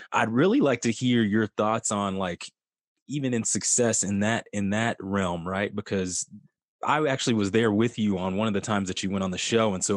I'd really like to hear your thoughts on like even in success in that in that realm, right? Because I actually was there with you on one of the times that you went on the show, and so